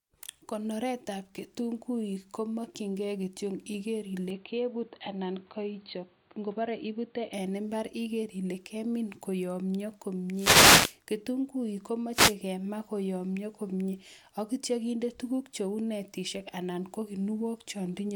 Konoretab kitunguik komokchingei kitio iger ile kebut anan kaichob. Ngobare ibute en imbar iger ile kemin koyomnyo komnye. KItunguik komache kema koyomnyo komye agitio kinde tuguk cheu netishek anan ko kinuok cho ndinye